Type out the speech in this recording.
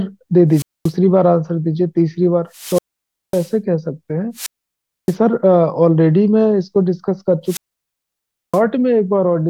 दे दूसरी बार आंसर दीजिए तीसरी बार कह सकते हैं सर ऑलरेडी मैं इसको डिस्कस कर शॉर्ट में एक बार और